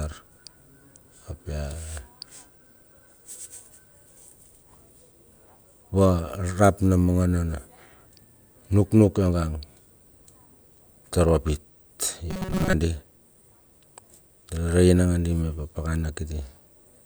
tar ia varap na mangana nuknuk yongang tar vapit yo nagandi. Dala rei nangandi mep a pakana kiti